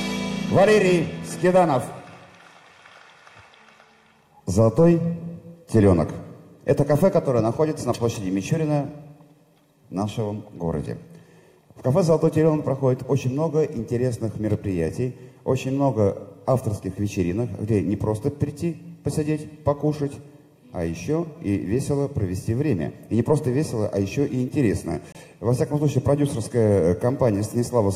Валерий Скиданов. Золотой теленок. Это кафе, которое находится на площади Мичурина в нашем городе. В кафе «Золотой теленок» проходит очень много интересных мероприятий, очень много авторских вечеринок, где не просто прийти, посидеть, покушать, а еще и весело провести время. И не просто весело, а еще и интересно. Во всяком случае, продюсерская э, компания Станислава